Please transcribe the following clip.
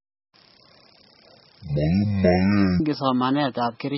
makimeken kiy somanetab